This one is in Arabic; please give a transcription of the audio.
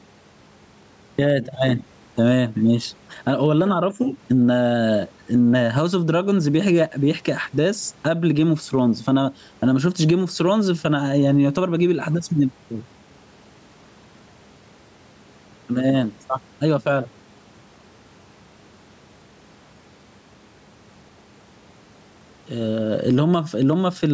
يا تمام تمام ماشي أنا- هو اللي أنا أعرفه إن إن هاوس أوف دراجونز بيحكي بيحكي أحداث قبل جيم أوف ثرونز فأنا أنا ما شفتش جيم أوف ثرونز فأنا يعني يعتبر بجيب الأحداث من تمام صح أيوه فعلا آه، اللي هم في اللي هم في